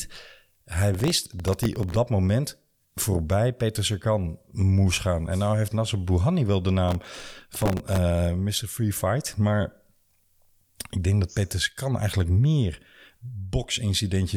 Hij wist dat hij op dat moment voorbij Peter Serkan moest gaan. En nou heeft Nasser Bouhanni wel de naam van Mr. Free Fight, maar ik denk dat Peters kan eigenlijk meer boxincidentjes